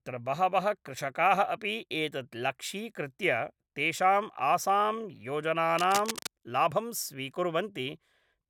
तत्र बहवः कृषकाः अपि एतत् लक्ष्यीकृत्य तेषां आसां योजनानां लाभं स्वीकुर्वन्ति